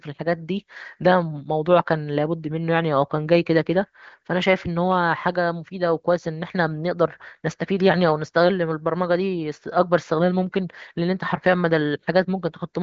في الحاجات دي ده موضوع كان لابد منه يعني او كان جاي كده كده فانا شايف ان هو حاجه مفيده وكويس ان احنا بنقدر نستفيد يعني او نستغل من البرمجه دي است- اكبر استغلال ممكن لان انت حرفيا مدى الحاجات ممكن تحط